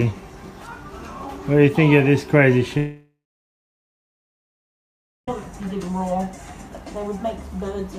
What do you think of this crazy shit, no, even raw. They would make birds